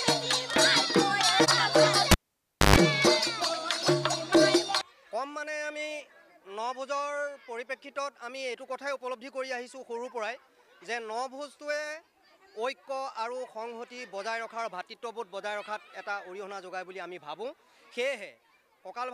কম মানে আমি ন ভোজৰ পৰিপ্ৰেক্ষিতত আমি এইটো কথাই উপলব্ধি কৰি আহিছোঁ সৰুৰ পৰাই যে ন ভোজটোৱে ঐক্য আৰু সংহতি বজাই ৰখাৰ ভাতৃত্ববোধ বজাই ৰখাত এটা অৰিহণা যোগায় বুলি আমি ভাবোঁ সেয়েহে কঁকালভাগী